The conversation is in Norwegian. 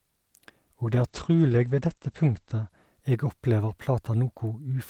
Og det er truleg ved dette punktet eg opplever plata noko